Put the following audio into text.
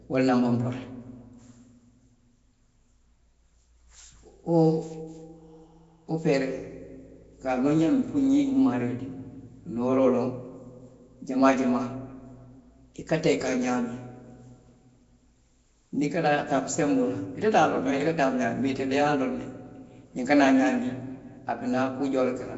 wo le ye a tinna a maŋ wuli. Wo wo feeree, i ka a loŋ ñaamiŋ puru ñiŋ mu n maario le ti, nooroo loŋ jamaa jamaa, i ka taa i kaŋ ñaamiŋ, niŋ i ka taa kaŋ senboo le la, ite te a loŋ na i ka taa kaŋ ñaamiŋ mee itelu ye a loŋ ne ñiŋ ka naa ñaamiŋ, a bi naa kuu jawoo le kela